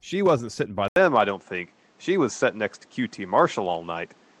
She wasn't sitting by them, I don't think. She was sitting next to QT Marshall all night,